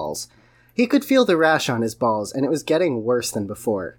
balls. He could feel the rash on his balls, and it was getting worse than before.